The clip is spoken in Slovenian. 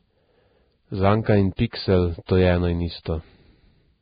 Zanka in piksel, to je eno in isto.